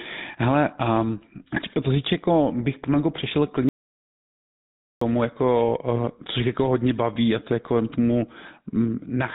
Hele, um, co si jako bych pomalu jako přešel klidně tomu, jako, uh, co jako hodně baví a to jako tomu mm,